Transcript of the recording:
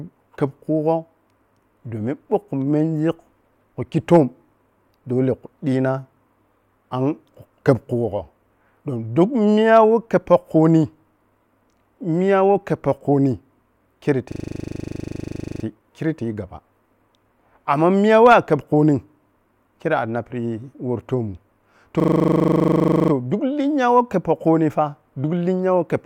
kebkhugho domin ɓou ku mengi khu khi toom dole khe dii na a’ng kebkhugho don duk miya woh kab pou khuni, miya who kebpou khuni karre kere tiyi gaba amma miya woh kab pou khuni, miya woh kebpou khuni kerre kere tiyi gaba amma miya woh akebehna nim kerre arri napri woh toonrn toh duek linya woh kebpo khuni fa-duk linya woh kebpo